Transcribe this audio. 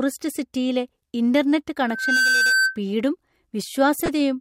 tourist സിറ്റിയിലെ internet കണക്ഷനുകളുടെ സ്പീഡും, വിശ്വാസ്യതയും